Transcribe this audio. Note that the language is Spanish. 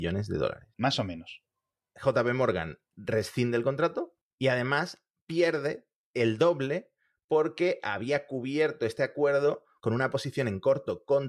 millones de dólares. Más o menos. JP Morgan rescinde el contrato y además pierde el doble porque había cubierto este acuerdo con una posición en corto contra